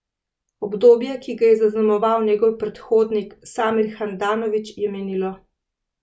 Obdobje, ki ga je zaznamoval njegov predhodnik Samir Handanović, je minilo.